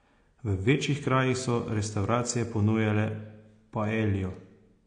V večjih krajih so restavracije ponujale paeljo.